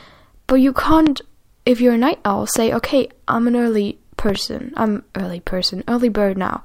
But you can't, if you're a night owl, say, okay, I'm an early person. I'm early person, early bird now.